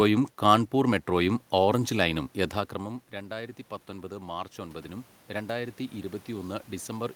മെട്രോയും കാൺപൂർ മെട്രോയും ഓറഞ്ച് ലൈനും യഥാക്രമം രണ്ടായിരത്തി പത്തൊമ്പത് മാർച്ച് ഒമ്പതിനും രണ്ടായിരത്തി ഇരുപത്തിയൊന്ന് ഡിസംബർ